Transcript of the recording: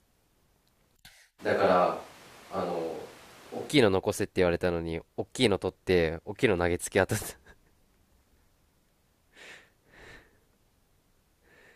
だから、あの、おっきいの残せって言われたのに、おっきいの取って、おっきいの投げつけ当たった。